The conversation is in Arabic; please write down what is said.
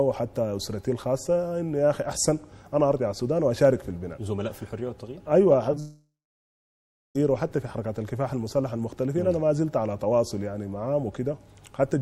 وحتى اسرتي الخاصه انه يا اخي احسن انا ارجع السودان واشارك في البناء زملاء في الحريه والتغيير ايوه التغيير وحتى في حركات الكفاح المسلح المختلفين نعم. انا ما زلت على تواصل يعني معهم وكده حتى